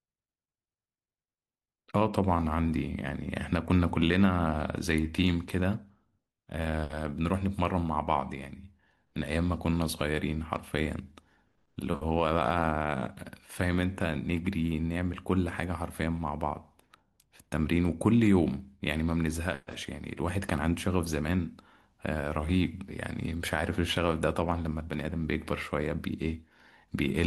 اه طبعا عندي يعني احنا كنا كلنا زي تيم كده آه بنروح نتمرن مع بعض يعني من أيام ما كنا صغيرين حرفيا اللي هو بقى فاهم انت نجري نعمل كل حاجة حرفيا مع بعض في التمرين وكل يوم يعني ما بنزهقش يعني الواحد كان عنده شغف زمان آه رهيب يعني مش عارف إيه الشغف ده طبعا لما البني آدم بيكبر شوية بي ايه بيقل